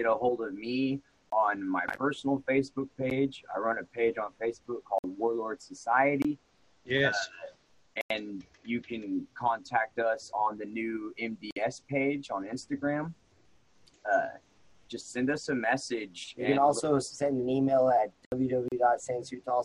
a hold of me on my personal Facebook page. I run a page on Facebook called Warlord Society. Yes. Uh, and you can contact us on the new MDS page on Instagram. Uh, just send us a message. You can also look. send an email at www.sansootulsa.com.